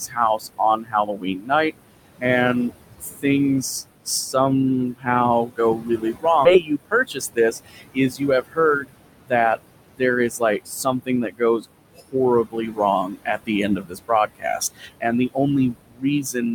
house on Halloween night, and things somehow go really wrong you purchase this is you have heard that there is like something that goes horribly wrong at the end of this broadcast. And the only reason